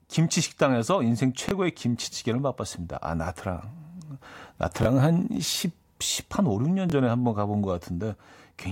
김치 식당에서 인생 최고의 김치찌개를 맛봤습니다. 아, 나트랑. 나트랑 한 10, 10, 한 5, 6년 전에 한번 가본 것 같은데